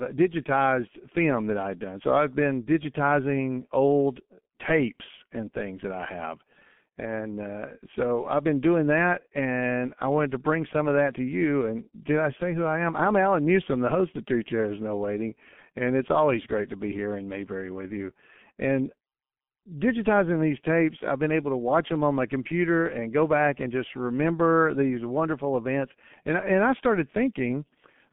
digitized film that I had done. So I've been digitizing old tapes and things that I have. And uh, so I've been doing that, and I wanted to bring some of that to you. And did I say who I am? I'm Alan Newsom, the host of Two Chairs No Waiting, and it's always great to be here in Mayberry with you. And digitizing these tapes, I've been able to watch them on my computer and go back and just remember these wonderful events. And and I started thinking